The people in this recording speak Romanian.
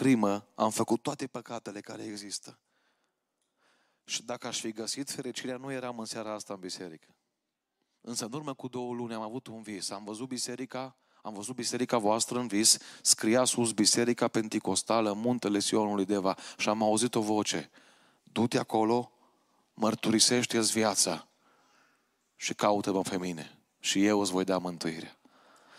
crimă, am făcut toate păcatele care există. Și dacă aș fi găsit fericirea, nu eram în seara asta în biserică. Însă în urmă cu două luni am avut un vis. Am văzut biserica, am văzut biserica voastră în vis, scria sus biserica penticostală, muntele Sionului Deva. Și am auzit o voce. Du-te acolo, mărturisește-ți viața și caută-mă pe mine și eu îți voi da mântuirea.